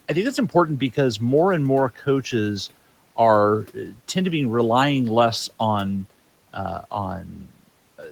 I think that's important because more and more coaches are uh, tend to be relying less on uh, on uh,